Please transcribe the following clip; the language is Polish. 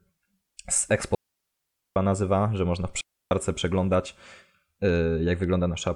Expo chyba nazywa, że można w przeglądarce przeglądać y, jak wygląda nasza